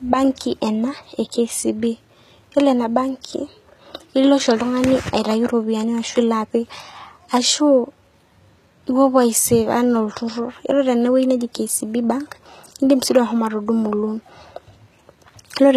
Banki ena e KCB .yiolo ena banki naa ilo oshi oltungani aitayu iropiyiani ashu ipik, ashu ipuopuo ae save anaa olturrurr. yiolo tene wueji neji KCB bank indim si duo ashomo atudumu loan. ore